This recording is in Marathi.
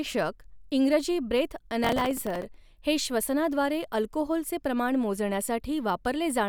विश्लेषक इंग्रजी ब्रेथ ॲनालायझर हे श्वसनाद्वारे अल्कोहोलचे प्रमाण मोजण्यासाठी वापरले